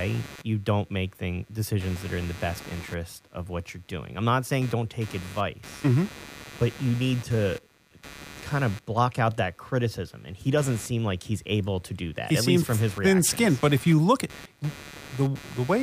say, you don't make thing, decisions that are in the best interest of what you're doing. I'm not saying don't take advice, mm-hmm. but you need to kind of block out that criticism. And he doesn't seem like he's able to do that, he at least from his Thin skin. But if you look at the, the way